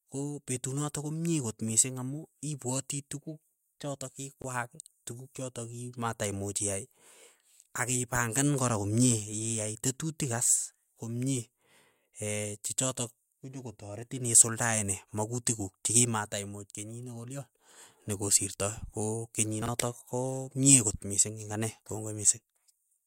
Ko petut notok komie kot mising amu ipwoti tukuk chotok kikwaak tukuk chotok kimataimuuch iyai, akipangan kora komie, iyai tetutik as komie chechotok konyokotaretin isuldae ne, magutik kuk chikimataimuch kenyin nokolyon, nokosirtoi, ko kenyinotok ko mie akot mising ing' ane, kongoi mising.